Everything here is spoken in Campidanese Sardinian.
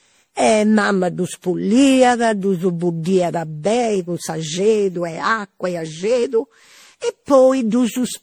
e mama ddus pulliat, ddus buddiat beni cun e acua e axedu. E poi ddus